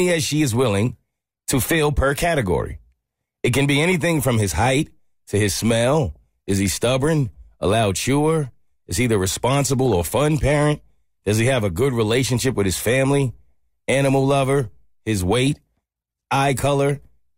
as she is willing to fill per category. It can be anything from his height to his smell. Is he stubborn, a loud chewer? Is he the responsible or fun parent? Does he have a good relationship with his family? Animal lover? His weight? Eye color?